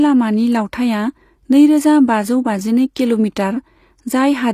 लामानि लावथाइया नैरोजा बाजौ बाजिनै किल'मिटार, जाय